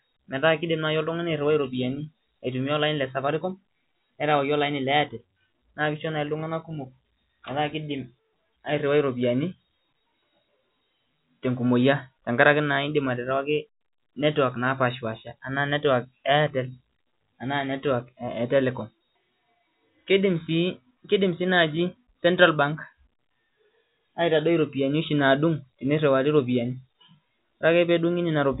metaa kidim naaji oltung'ani airriwai iropiyiani aitumia olaini le safaricom nerewaki olaini le airtel naa kisho naai iltung'anak kumok metaa kidim airriwai iropiyiani tenkumoyia tenkarake naindim aterewaki network naapashipasha enaa network e airtel enaa network e telcom kidim sii kidim sii naaji central bank aitadoi iropiani oshi naadung tenirriwari iropiani ore ake peedung'i nena